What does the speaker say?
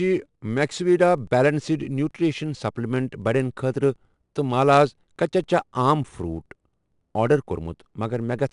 چھ میکسویڈا balanced nutrition supplement بڑٮ۪ن خٲطرٕ تہ مالاز کچچا آم فرٛوٗٹ سِرپ آرڈر کوٚرمُت مگر مےٚ